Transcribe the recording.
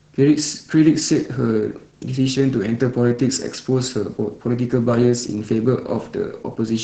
critics said her decision to enter politics exposed her political bias in favour of the opposition